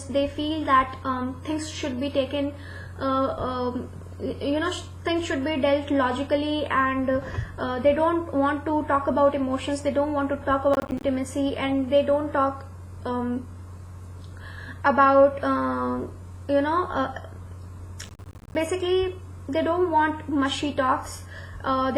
they feel that um, things should be taken uh, um, you know things should be dealt logically and uh, they don't want to talk about emotions they don't want to talk about intimacy and they don't talk um, about uh, you know uh, basically they don't want mushy talks uh, they